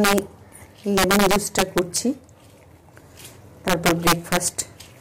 এই লেমন জুসটা করছি তারপর ব্রেকফাস্ট